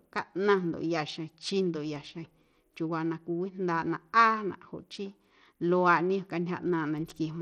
caꞌnaⁿ ndoꞌ ya xjeⁿ chi ndoꞌ ya xjeⁿ chiuuwaa na cwiwijndaaꞌ na ꞌaanaꞌ joꞌ chii luaaꞌ niom cantyja ꞌnaaⁿꞌ nantquiemeiⁿꞌ.